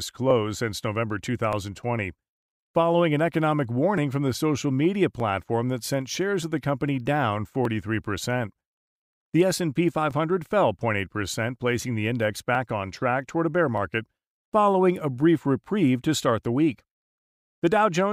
close since November 2020, following an economic warning from the social media platform that sent shares of the company down 43%. The S&P 500 fell 0.8%, placing the index back on track toward a bear market, following a brief reprieve to start the week. The Dow Jones